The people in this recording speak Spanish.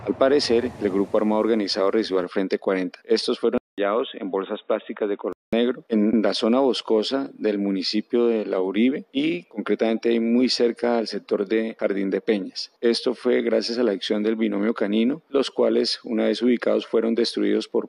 Al parecer, el grupo armado organizado recibió al Frente 40. Estos fueron hallados en bolsas plásticas de color negro en la zona boscosa del municipio de La Uribe y concretamente muy cerca al sector de Jardín de Peñas. Esto fue gracias a la acción del binomio canino, los cuales una vez ubicados fueron destruidos por